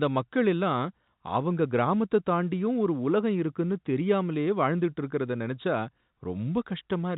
மக்கள் எல்லாம் அவங்க கிராமத்த தாண்டியும் ஒரு உலகம் இருக்குனு தெரியாமலே வாழ்ந்துட்டு இருக்கறத நனைச்சா ரொம்பக் கஷ்டமா